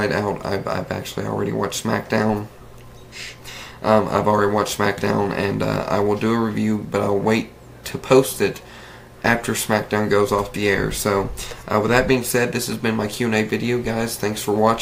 out. I've, I've actually already watched SmackDown. Um, I've already watched SmackDown, and uh, I will do a review, but I'll wait to post it after SmackDown goes off the air. So, uh, with that being said, this has been my Q&A video, guys. Thanks for watching,